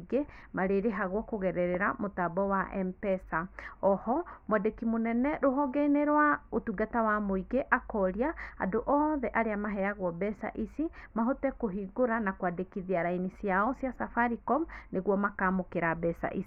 mũingĩ marĩrĩhagwo kũgererera mũtambo wa Mpesa oho mwandĩki mũnene rũhongeinĩ rwa ũtungata wa mũingĩ akoria andũ othe arĩa maheagwo mbeca ici mahote kũhingũra na kwandĩkithia raini ciao cia Safaricom nĩguo makamũkĩra mbeca